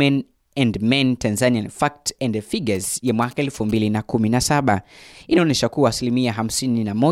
and Men Tanzanian Fact and Figures ya mwaka 2017 inaonyesha kuwa asilimia 51